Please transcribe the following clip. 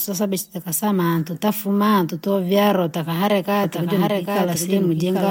tusababisha saamatu, tutafuma, tutovyera tuvyahereka, tulija twikala sehemu jenga